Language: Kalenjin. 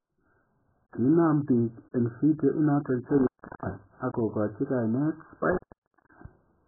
Kinam piik eng vitio inotok agogachii kainet spiderman